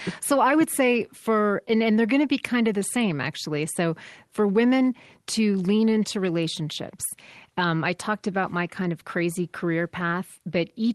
So I would say for, and, and they're going to be kind of the same actually. So for women to lean into relationships. Um, I talked about my kind of crazy career path, but each